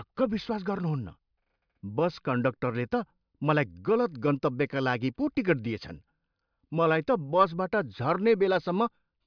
पटक्क विश्वास गर्नुहुन्न! बस कन्डक्टरले त मलाई गलत गन्तव्यका लागि पो टिकट दिएछन्। मलाई त बसबाट झर्ने बेलासम्म